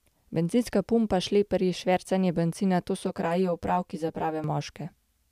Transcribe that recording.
Bencinska pumpa, šleperji, švercanje bencina, to so kraji, opravki za prave moške!